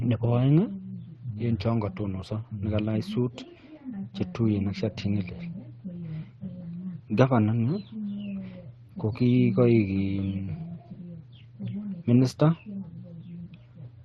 Nebo aeng en chon katonosi kokalach sut chetuiyen ak shatit nelel gavana ini kokikaik minista